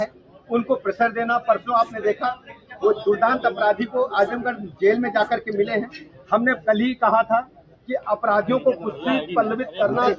है उनको प्रेशर देना परसों आपने देखा वो दुर्दांत अपराधी को आजमगढ़ जेल में जाकर के मिले हैं हमने कल ही कहा था कि अपराधियों को कुत्सित पल्लवित करना